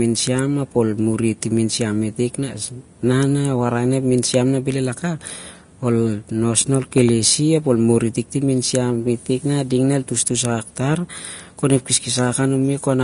khon muri ap al muri ep minsiam mete'k.